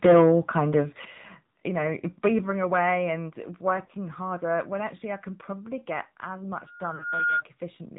still kind of, you know, beavering away and working harder when actually I can probably get as much done if I work efficiently